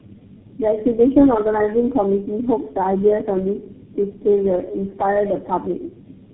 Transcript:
the exhibition organising committee hopes the ideas on dis display will inspire the public